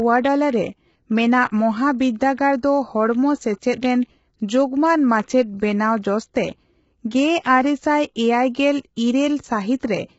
ᱳᱭᱟᱰᱟᱞᱟᱨᱮ ᱢᱮᱱᱟᱜ ᱢᱟᱦᱟᱵᱤᱫᱽᱫᱟᱹᱜᱟᱲ ᱫᱚ ᱦᱚᱲᱢᱚ ᱥᱮᱪᱮᱫ ᱨᱮᱱ ᱡᱳᱜᱢᱟᱱ ᱢᱟᱪᱮᱫ ᱵᱮᱱᱟᱣ ᱡᱚᱥᱛᱮ ᱑᱙᱗᱘ ᱥᱟᱹᱦᱤᱛ ᱨᱮ